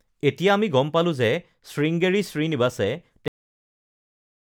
এতিয়া আমি গম পালোঁ যে শৃংগেৰী শ্ৰীনিবাসে